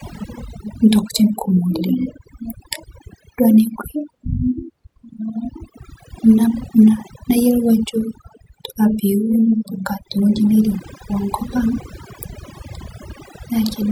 ntokitin kumo oleng', dol nekwe, na na nayelou ajo todua piun mbuka teng'oji nerewa nkopang', naa